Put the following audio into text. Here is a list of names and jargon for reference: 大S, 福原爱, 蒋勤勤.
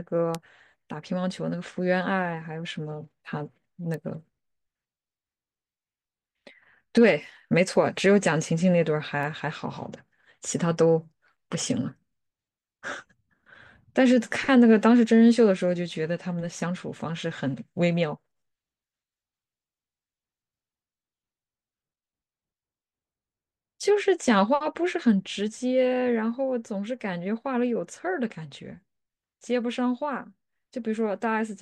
个打乒乓球那个福原爱，还有什么他那个对，没错，只有蒋勤勤那对儿还还好好的，其他都不行了。但是看那个当时真人秀的时候，就觉得他们的相处方式很微妙。就是讲话不是很直接，然后总是感觉话里有刺儿的感觉，接不上话。就比如说大 S